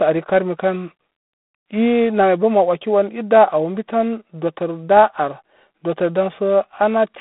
ari karmi kan inama bə ma wəki on ida ay ən bi tan dotəl da ar dotəl daŋsə ana